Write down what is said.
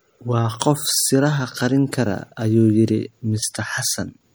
Waa qof siraha qarin kara,” ayuu yiri Mr Xassan